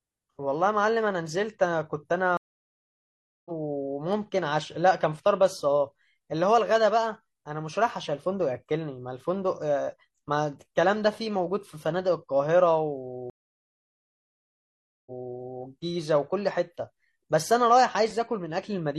والله يا معلم انا نزلت أنا كنت انا وممكن عشاء لا كان فطار بس اه اللي هو الغدا بقى انا مش رايح عشان الفندق ياكلني ما الفندق آه، ما الكلام ده فيه موجود في فنادق القاهرة والجيزة وكل حتة بس انا رايح عايز اكل من اكل